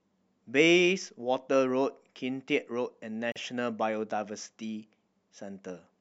Bayswater Road Kian Teck Road and National Biodiversity Centre